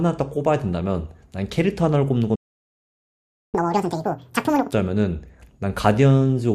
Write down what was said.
딱 꼽아야 된다면 난 캐릭터 하나를 꼽는 건 너무 어려운 선택이고 작품으로 꼽자면은 난 가디언즈